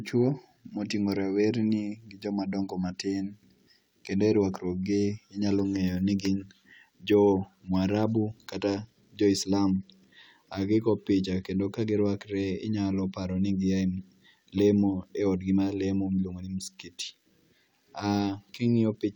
chuo moting'o rawerni gi joma dongo matin kendo e rwakruogi inyalo ng'eyo ni gin jo Mwarabu kata jo Islam. Gigo picha kendo ka girwakre inyalo paro ni gia elemo eodgi mar lemo miluogo ni msikiti. King'iyo